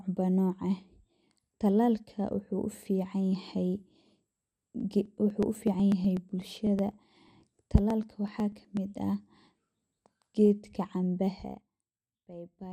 nocba noc eeh. Talaalka wuxu ufican yahay bulshada, talaalka waxa kamid ah gedka cambaha ah, babayda,